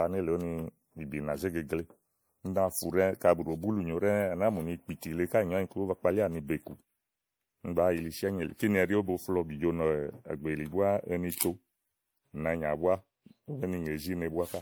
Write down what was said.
ta nélèe kása ìbì ɖàa ta nélèe kása ìbì nà zé gegle ú náa fu ɖɛ́ɛ́ kaɖi bù ɖòo búlùnyo ɖɛ́ɛ nàáa mù ni ìkpìtì le ká nyòo ányiku ówó ba kpalíà ni békù úni bàáa yili si ányi èle kíni ɛɖi ówó bo flo ɔ̀bìjo nàgbèɖi búá eni to nàanyà búá ówó be ni ŋè izíne búá ká.